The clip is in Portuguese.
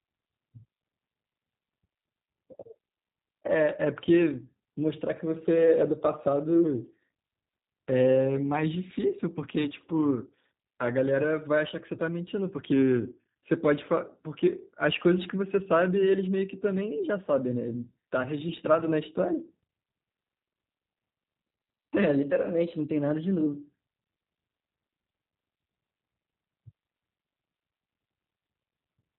é, é porque mostrar que você é do passado é mais difícil, porque, tipo, a galera vai achar que você tá mentindo, porque você pode fa... porque as coisas que você sabe, eles meio que também já sabem, né? Tá registrado na história. É, literalmente, não tem nada de novo.